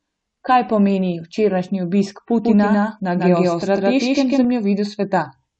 Kaj pomeni včerajšnji obisk Putina na geostrateškem zemljevidu sveta?